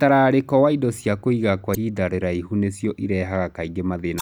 mũtararĩko na indo cia kũiga kwa ihinda rĩraihu nĩcio irehaga kaingĩ mathĩna